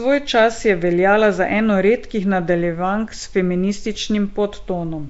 Svojčas je veljala za eno redkih nadaljevank s feminističnim podtonom.